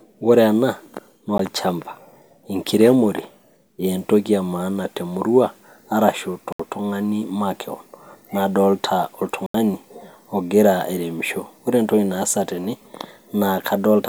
Ore ena, naa olchamba. Enkiremore entoki emaana temurua, arashu toltung'ani makeon. Nadolta oltung'ani, ogira airemisho. Ore entoki naasa tene, naa kadolta